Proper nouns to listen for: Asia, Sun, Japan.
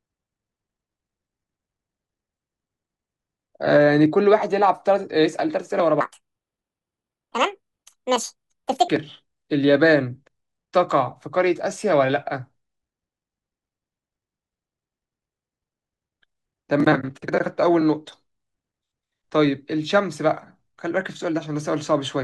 آه يعني كل واحد يلعب تلت... يسال ثلاث اسئله ورا بعض تمام ماشي تفتكر اليابان تقع في قاره اسيا ولا لا تمام انت كده خدت اول نقطة طيب الشمس بقى خلي بالك في السؤال ده عشان ده سؤال صعب شوية